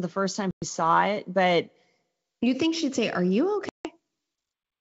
the first time saw it, but. You think she'd say, Are you okay?